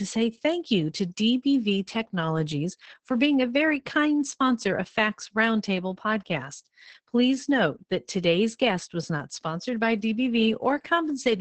to say thank you to DBV Technologies for being a very kind sponsor of Facts Roundtable podcast. Please note that today's guest was not sponsored by DBV or compensated